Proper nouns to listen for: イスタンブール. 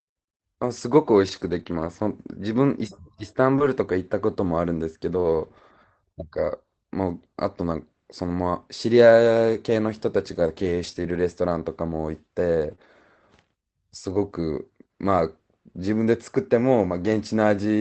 あ、すごく美味しくできます。ほん自分、イス、イスタンブールとか行ったこともあるんですけど、なんか、もう、あとなんか、そのまあ、シリア系の人たちが経営しているレストランとかも行って、すごく、まあ、自分で作っても、まあ、現地の